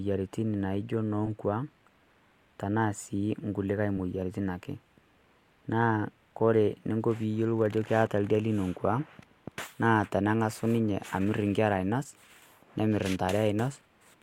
imoyaritin naijo noonkwaang' anaa sii kulikai imoyaritin ake. Naa ore ninko pee iyiolou ajo keata oldia lino nkwaang' naa teneng'asu ninye amir inkera ainas, nemir intare ainas,